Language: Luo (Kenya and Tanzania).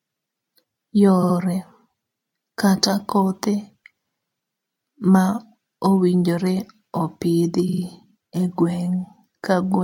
yore kata kothe ma owinjore opidhi e gweng' ka